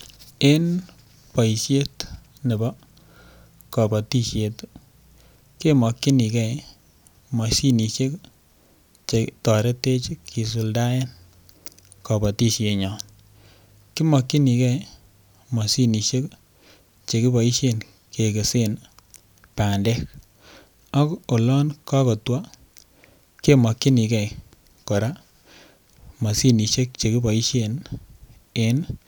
En boisiet nebo kobotisiet kemokyinige moshinishek chetoret kisuldaen kobotisienyon, kimokyinige moshinishek chekiboisien kekesen bandek ak olon kokotwo kemokyinige kora moshinishek chekiboisien en